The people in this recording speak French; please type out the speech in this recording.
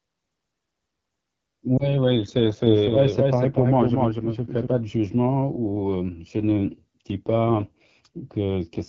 Ouais, ouais, c'est, c'est, ouais, c'est pareil pour moi. Je me, je fais pas de jugement ou euh, je ne dis pas que, que c'est